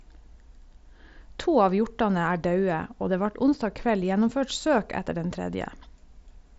To av hjortane er daude, og det vart onsdag kveld gjennomført søk etter den tredje.